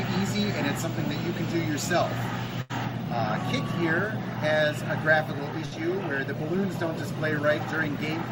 easy and it's something that you can do yourself. Uh, Kick here has a graphical issue where the balloons don't display right during gameplay